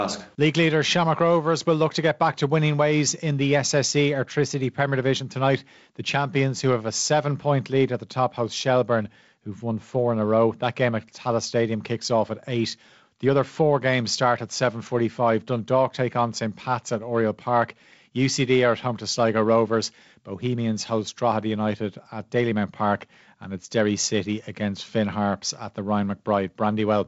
task. League leader Shamrock Rovers will look to get back to winning ways in the SSE Electricity Premier Division tonight. The champions, who have a seven point lead at the top house, Shelbourne, who've won four in a row. That game at Tallaght Stadium kicks off at eight. The other four games start at 7.45. Dundalk take on St Pat's at Oriel Park. UCD are at home to Sligo Rovers. Bohemians host Drogheda United at Dalymount Park. And it's Derry City against Finn Harps at the Ryan McBride Brandywell.